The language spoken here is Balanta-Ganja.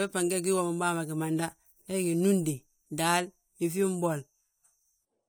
yaa bég bà nge wii womin bàa ma gimanda: He gí núndi, daal, yíŧi mbol,